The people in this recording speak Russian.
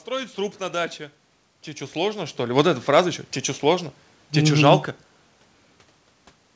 построить сруб на даче. Чечу сложно, что ли? Вот эта фраза еще. Чечу сложно? Чечу жалко?